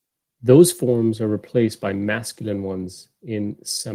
Those forms are replaced by masculine ones in